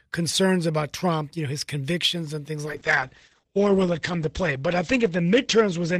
concerns about Trump, you know, his convictions and things like that? Or will it come to play? But I think if the midterms was any